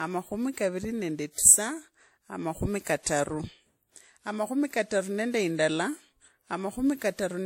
amakhumi kaviri nende tisa khaviri, amakhumi kataru kateru nende indala, amakhumi kataru